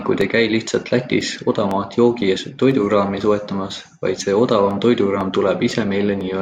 elanikud ei käi lihtsalt Lätis odavamat joogi- ja toidukraami soetamas, vaid see odavam toidukraam tuleb ise meile n-ö